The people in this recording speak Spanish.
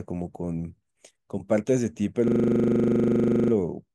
como con, con partes de ti, pero